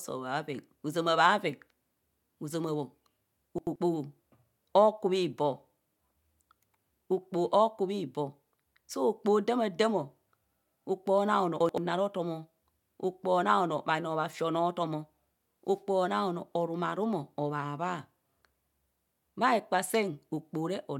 at bhoven ozama bhaven, ozema bho, akpoho akucho okpoho akubhiboor, so okpoho onaa anvo onaa atom okpoho anonng bhafi anoo otom okpoho ana anoo oramarum, obhabha bha ekpa seen okpoho re